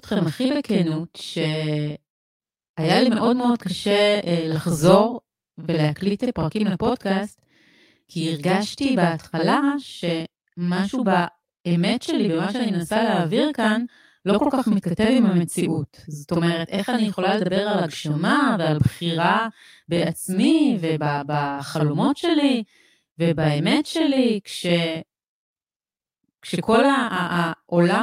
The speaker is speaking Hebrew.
אתכם הכי בכנות, שהיה לי מאוד מאוד קשה אה, לחזור ולהקליט פרקים לפודקאסט, כי הרגשתי בהתחלה שמשהו באמת שלי, במה שאני מנסה להעביר כאן, לא כל כך מתכתב עם המציאות. זאת אומרת, איך אני יכולה לדבר על הגשמה ועל בחירה בעצמי ובחלומות שלי ובאמת שלי, כש... כשכל העולם